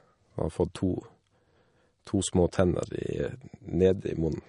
Og har fått to to små tenner i nede i munnen.